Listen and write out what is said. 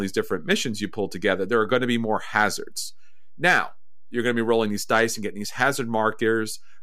these different missions you pull together, there are going to be more hazards. Now, you're going to be rolling these dice and getting these hazard markers